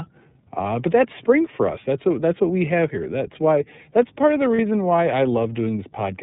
Uh, but that's spring for us. That's what that's what we have here. That's why that's part of the reason why I love doing this podcast